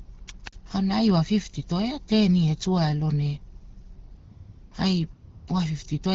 Aunai ai wa fiiftii toea teni e tuaelo ne, ai wa fiitii toea